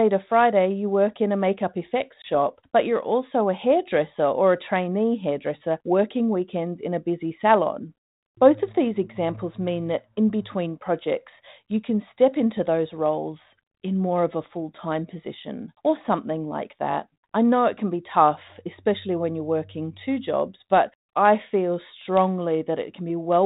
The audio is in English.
to Friday, you work in a makeup effects shop, but you're also a hairdresser or a trainee hairdresser working weekends in a busy salon. Both of these examples mean that in between projects, you can step into those roles in more of a full time position or something like that. I know it can be tough, especially when you're working two jobs, but I feel strongly that it can be well